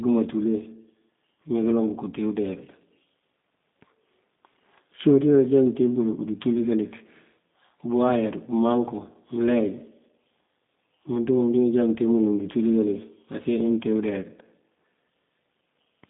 këma tule këme kaloŋ bëko te udeyar. Bësotiyo ajá mëntíb bul bëdu tuli kalik bëwayar, bëmankuŋ, mënleej mënţ muŋ bëliyëng já mëntíb mul mëndu tuli kalik pasëk emënte udeyar.